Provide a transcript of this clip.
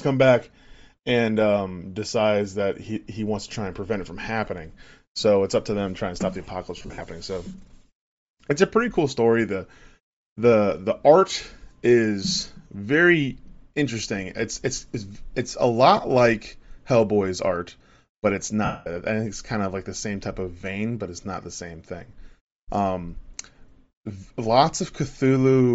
to come back and um, decides that he, he wants to try and prevent it from happening. So it's up to them trying to stop the apocalypse from happening. So it's a pretty cool story. The the the art is very interesting. It's it's it's, it's a lot like Hellboy's art but it's not. I think it's kind of like the same type of vein, but it's not the same thing. Um, lots of Cthulhu